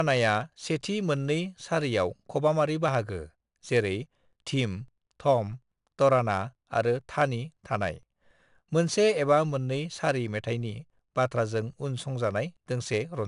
"थिलानाया सेथि मोननै सारियाव खबामारि बाहागो जेरै धीम, थम, तराना आरो थानी थानाय, मोनसे एबा मोननै सारि मेथायनि बाथ्राजों उन संजानाय दोंसे